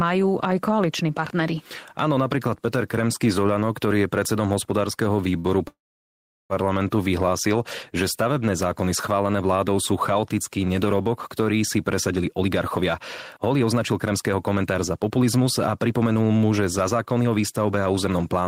majú aj koaliční partnery. Áno, napríklad Peter Kremský Zolano, ktorý je predsedom hospodárskeho výboru parlamentu, vyhlásil, že stavebné zákony schválené vládou sú chaotický nedorobok, ktorý si presadili oligarchovia. Holi označil Kremského komentár za populizmus a pripomenul mu, že za zákony o výstavbe a územnom